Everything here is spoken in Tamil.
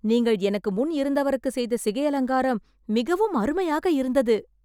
நீங்கள் எனக்கு முன் இருந்தவருக்குச் செய்த சிகை அலங்காரம் மிகவும் அருமையாக இருந்தது